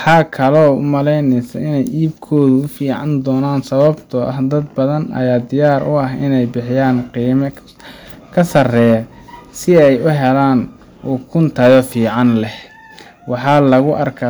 Waxaan kaloo u maleynayaa in iibkooda uu fiicnaan doono sababtoo ah dad badan ayaa diyaar u ah inay bixiyaan qiime ka sareeya si ay u helaan ukun tayo fiican leh. Waxaa lagu arkaa